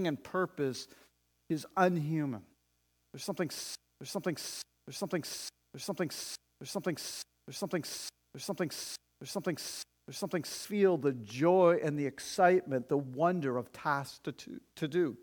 and purpose is unhuman. There's something subhuman. feel the joy and the excitement, the wonder of tasks to, to, to do,